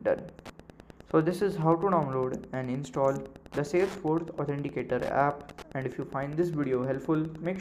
done so this is how to download and install the salesforce authenticator app and if you find this video helpful make